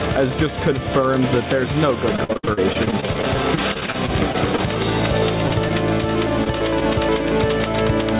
has just confirmed that there's no good corporations.